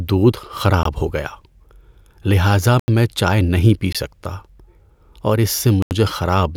‏دودھ خراب ہو گیا لہذا میں چائے نہیں پی سکتا اور اس سے مجھے خراب